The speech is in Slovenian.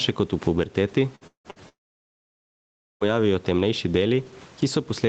kot v puberteti, pojavijo temnejši deli, ki so